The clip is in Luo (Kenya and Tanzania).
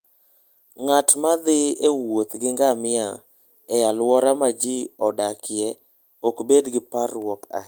Ng'at ma thi e wuoth gi ngamia e alwora ma ji odakie, ok bed gi parruok